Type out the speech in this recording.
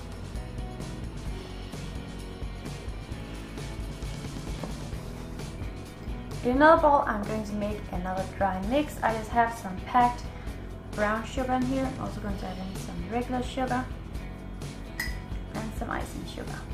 In another bowl, I'm going to make another dry mix. I just have some packed brown sugar in here. I'm also going to add in some regular sugar and some icing sugar.